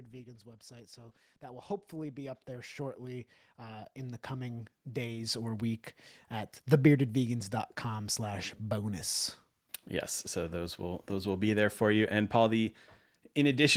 Vegans website. So that will hopefully be up there shortly uh, in the coming days or week at thebeardedvegans.com slash bonus. Yes. So those will those will be there for you. And Paul, the in addition